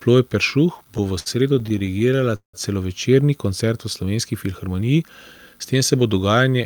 Ploj Peršuh bo v sredo dirigirala celovečerni koncert v Slovenski filharmoniji, s tem se bo dogajanje